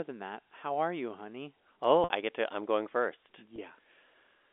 than that, how are you, honey? Oh, I get to I'm going first. Yeah.